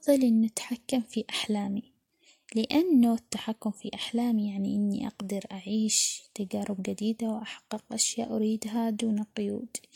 إنه أتحكم في أحلامي؛ لأنه التحكم في أحلامي يعني إني أقدر أعيش تجارب جديدة ،وأحقق أشياء أريدها دون قيود،